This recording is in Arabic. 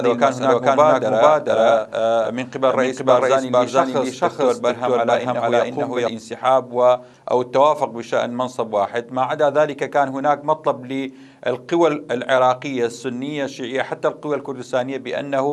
المسألة وكان هناك مبادرة آه من قبل رئيس بارزاني لشخص دكتور برهم على انه يقوم بالانسحاب و او التوافق بشان منصب واحد، ما عدا ذلك كان هناك مطلب للقوى العراقيه السنيه الشيعيه حتى القوى الكردستانيه بانه